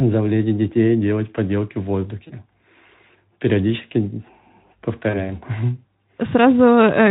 завлечь детей делать поделки в воздухе. Периодически повторяем. Сразу э,